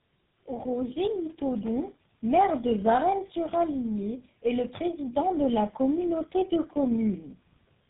Roger Litaudon, maire de Varennes-sur-Allier, est le président de la communauté de communes.